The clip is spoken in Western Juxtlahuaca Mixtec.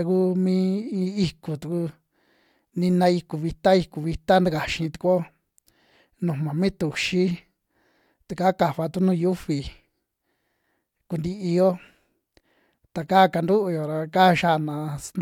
taku mii i- iku tuku nina iku vita, iku vita takaxi tukuo nujma mi tuxii, ta ka kafatu nuu yiufi kuntiiyo, ta kaa kantuyo ra kaa xiana